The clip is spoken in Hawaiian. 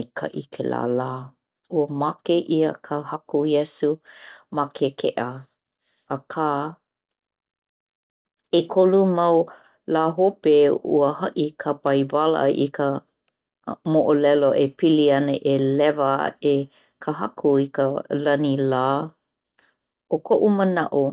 maikaʻi kēlā lā-ua make ʻia ka Haku Iesu ma ke keʻa, akā, ʻekolu mau lā mahope, ua haʻi ka baibala i ka moʻolelo e piliana ua lewa aʻe ka Haku i ka lani la. I koʻu manaʻo,